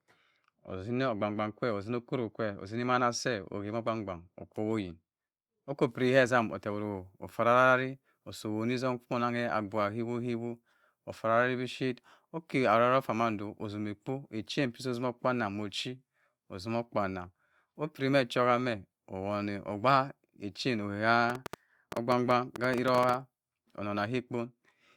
ostumi ogbang gbang kwe otsimi okoro kwe otsimi emana seh oha moh ogban gban moh oyin okpopiri heh esam otogho ofon kwe moh oneng usi owonisom kwe moh oneng usi owoni som kwe moh onenghe abua ohewo ofra araeh shit okeh ara re ofamando osineh ekpo echen otimoh okpenem opireh echi otsimoh okpenem opireh meh echoha meh owone ogbang gban oghe herogha onena heh ekpon